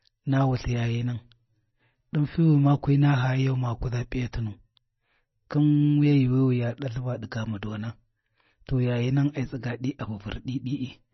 na wulthi yayinan ɗin fiwi ma kwi nahayiyau ma kuʒa P’iyatunu, khin wuya yuuwi wi ya dalthi, va ɗi gamudona to yayina ai tsiga ɗi’i a vavurdi di’i,